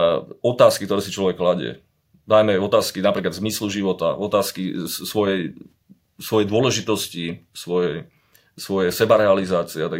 otázky, ktoré si človek kladie. Dajme otázky napríklad zmyslu života, otázky svojej, svojej dôležitosti, svojej, svoje sebarealizácie a tak